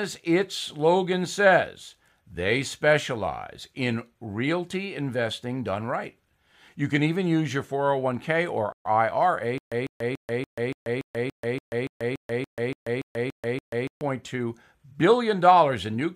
its slogan says, they specialize in realty investing done right. You can even use your 401k or IRA $1.2 billion in new